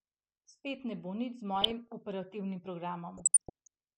Spet ne bo nič z mojim operativnim programom!